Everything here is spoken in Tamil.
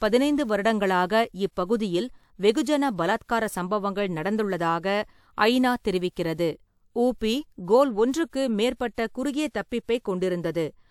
பதினைந்து வருடங்களாக இப்பகுதியில் வெகுஜன பலாத்கார சம்பவங்கள் நடந்துள்ளதாக ஐ. நா. தெரிவிக்கிறது. உ. பி. கோல் ஒன்றுக்கு மேற்பட்ட குறுகிய தப்பிப்பைக் கொண்டிருந்தது,